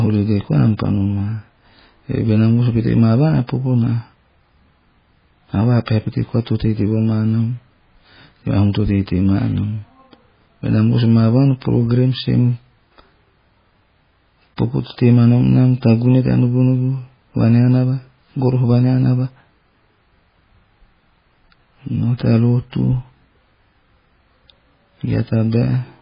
'holiday' koa nam pa noma. Eve he benam vos pete ma vaan, a popo na vapeha pete koa vonaen to teitei voma nam tea maa hum to teitei maa nam. Benam vos ma vaan, o 'program same'. A popo to tei maa nom nam, taguune tea nubunubu, vaneanava, goroho, vaneanava, nao tea rotu ge a tabae